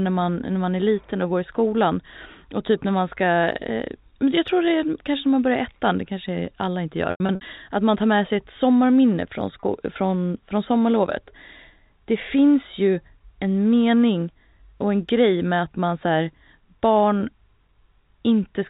när man, när man är liten och går i skolan. Och typ när man ska eh, jag tror det är kanske när man börjar ettan, det kanske alla inte gör, men att man tar med sig ett sommarminne från, sko- från, från sommarlovet. Det finns ju en mening och en grej med att man så här, barn inte